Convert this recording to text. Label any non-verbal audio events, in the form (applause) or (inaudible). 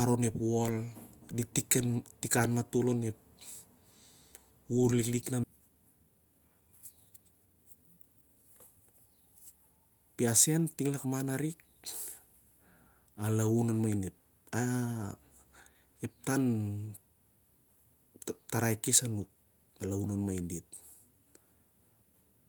onep wol, (noise) dit tikan matpol onep wur liklik na Ap ia sen ting lakman arik, (noise) a lau ahin ep tarai kes anuk.